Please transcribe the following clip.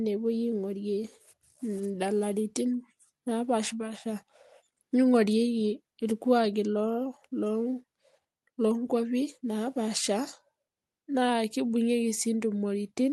nepuoi aingorrie indalaitin naapasha orkuaki sii loo wuejitin naapasha. Neibungeki sii intumorritin